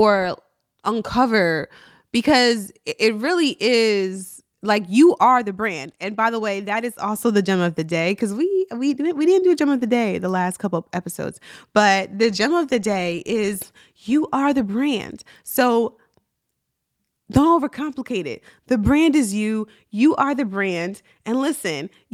or uncover because it really is like you are the brand. And by the way, that is also the gem of the day because we we didn't we didn't do a gem of the day the last couple episodes, but the gem of the day is you are the brand. So don't overcomplicate it. The brand is you. You are the brand. And listen,